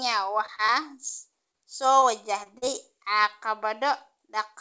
waxaa soo wajahday caqabado